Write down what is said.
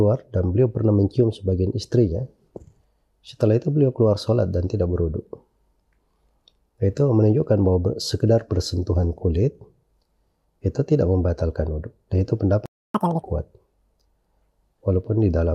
keluar dan beliau pernah mencium sebagian istrinya setelah itu beliau keluar sholat dan tidak beruduk. Itu menunjukkan bahwa sekedar bersentuhan kulit itu tidak membatalkan wudhu. Dan itu pendapat yang lebih kuat. Walaupun di dalam